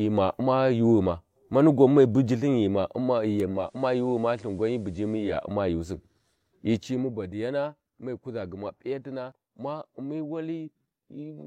ghi ma uma guughuma man gwa maghi bujilthi ghima uma ghi ghu ma uma thin gwan hi buyi mu ghi ya uma yuusin hi aimu ɓadiyana me kuʒa gma p’iyatina ma umi wali uuu